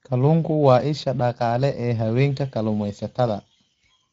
Kalluunku waa isha dhaqaale ee haweenka kalluumaysatada.